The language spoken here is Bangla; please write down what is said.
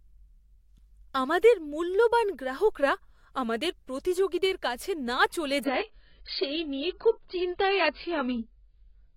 আমাদের মূল্যবান গ্রাহকরা আমাদের প্রতিযোগীদের কাছে না চলে যায় সেই নিয়ে খুব চিন্তায় আছি আমি।